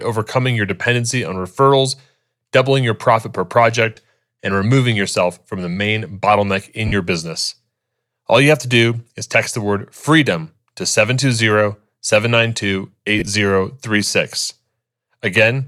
overcoming your dependency on referrals, doubling your profit per project, and removing yourself from the main bottleneck in your business. All you have to do is text the word freedom to 720 792 8036. Again,